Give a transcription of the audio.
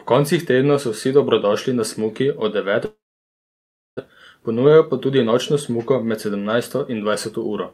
koncih tedna so vsi dobrodošli na smuki od devete ponujajo pa tudi nočno smuko med sedemnajsto in dvajseto uro.